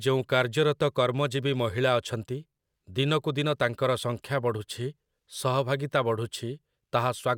ଯେଉଁ କାର୍ଯ୍ୟରତ କର୍ମଜୀବୀ ମହିଳା ଅଛନ୍ତି, ଦିନକୁ ଦିନ ତାଙ୍କର ସଂଖ୍ୟା ବଢ଼ୁଛି, ସହଭାଗିତା ବଢ଼ୁଛି, ତାହା